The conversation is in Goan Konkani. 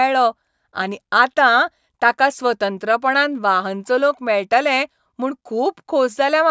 मेळ्ळो आनी आतां ताका स्वतंत्रपणान वाहन चलोवंक मेळटलें म्हूण खूब खोस जाल्या